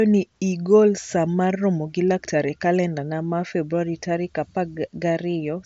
ni i gol saa mar romo gi laktar e kalendana ma febuar tarik apargi ariyo